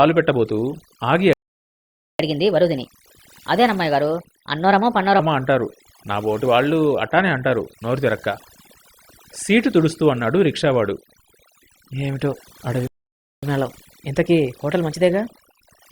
కాలు పెట్టబోతూ ఆగి అడిగింది వరుదిని అదేనమ్మాయి గారు అన్నోరమో పన్నోరమో అంటారు నా బోటి వాళ్ళు అట్టానే అంటారు నోరు తిరక్క సీటు తుడుస్తూ అన్నాడు రిక్షావాడు ఏమిటో అడవి మేళం ఇంతకీ హోటల్ మంచిదేగా